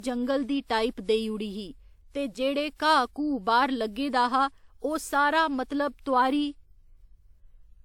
जंगल दी टाइप देई उड़ी ही ते जेह्ड़े घाऽ घूऽ बाह्‌र लग्गे दा हा ओह् सारा मतलब तोआरी